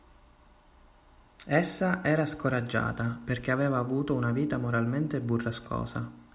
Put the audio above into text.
Essa era scoraggiata, perché aveva avuta una vita moralmente burrascosa.